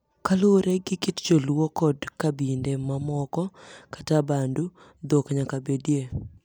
Kaluwore gi kit joluo kod kabinde mamomoko kaka abandu, dhok nyakabedie.